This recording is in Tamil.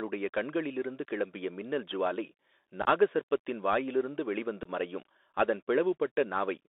அவளுடைய கண்களிலிருந்து கிளம்பிய மின்னல் ஜுவாலை நாக சர்ப்பத்தின் வாயிலிருந்து வெளிவந்து மறையும் அதன் பிளவுபட்ட நாவை